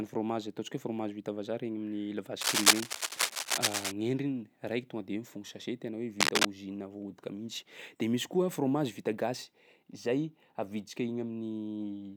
frômazy, ataontsika hoe frômazy vita vazaha 'regny amin'ny la vache qui rit regny. Gny endriny: raiky tonga de mifogno sachet tena hoe vita ozinina voahodika mihitsy. De misy koa frômazy vita gasy zay avidintsika egny amin'ny